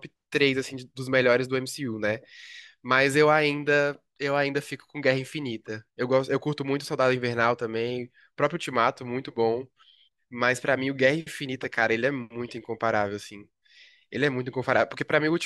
3 assim, de- dos melhores do MCU, né? Mas eu ainda, eu ainda fico com Guerra Infinita. Eu gosto, eu curto muito Soldado Invernal também, o próprio Ultimato, muito bom. Mas pra mim, o Guerra Infinita, cara, ele é muito incomparável, assim. Ele é muito incomparável. Porque pra mim, o